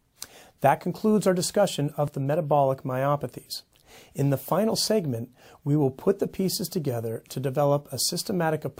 That concludes our discussion of the metabolic myopathies. In the final segment, we will put the pieces together to develop a systematic